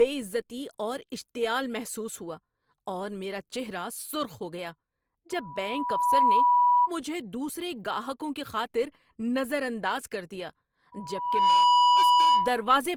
بے عزتی اور اشتعال محسوس ہوا اور میرا چہرہ سرخ ہو گیا جب بینک افسر نے مجھے دوسرے گاہکوں کی خاطر نظر انداز کر دیا جبکہ میں اس کے دروازے